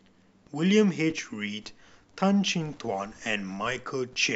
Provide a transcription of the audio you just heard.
William H Read Tan Chin Tuan and Michael Chiang